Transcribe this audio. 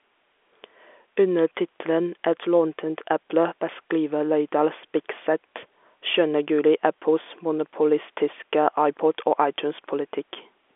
Under tittelen «Et råttent eple» beskriver Reidar Spigseth 7. juli Apples monopolistiske iPod- og iTunes-politikk.